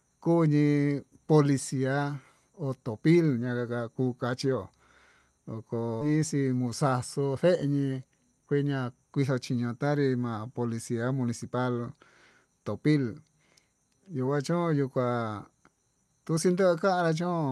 koñi policia ho topil na'a ku kachió, ndoko xii oxaxu fe'eñe feña xhiñotanrí ma'a policia municipal topil yuu kua chón yuu kuá tuxii ña'a kanrá chón,